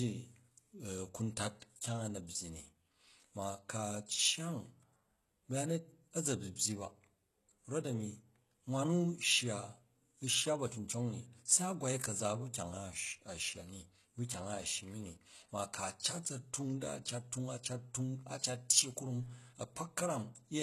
ji ku n tat kyang a na̱ byyi ni. Ma ku̱ a cyang ba̱yanyen a̱ za̱ byi byyi ba, rot ami nwan nu shya, u̱ shya ba̱ cincong ni, a gwoi ka̱za bu kyang a shya ni, bu kyang a a shyi mi ni. Mu ka̱ a cat za̱ tung, di a cat tung, a cat tung, a cat tyyi krum, a̱ kpok ka̱rani